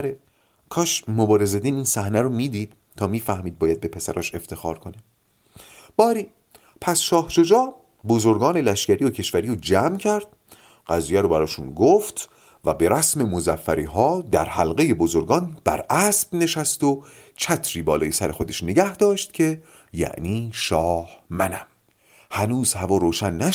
کاش مبارزدین این صحنه رو میدید تا میفهمید باید به پسراش افتخار کنه باری پس شاه شجاع بزرگان لشکری و کشوری رو جمع کرد قضیه رو براشون گفت و به رسم مزفری ها در حلقه بزرگان بر اسب نشست و چتری بالای سر خودش نگه داشت که یعنی شاه منم هنوز هوا روشن نشده